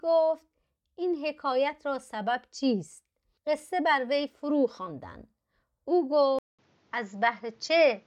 گفت این حکایت را سبب چیست قصه بر وی فرو خواندند او گفت از بهر چه